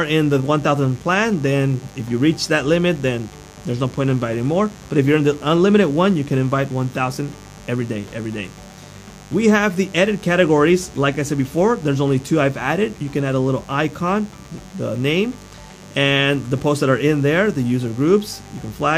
in the 1000 plan, then if you reach that limit, then there's no point inviting more. But if you're in the unlimited one, you can invite 1000 every day, every day. We have the edit categories. Like I said before, there's only two I've added. You can add a little icon, the name, and the posts that are in there, the user groups. You can flag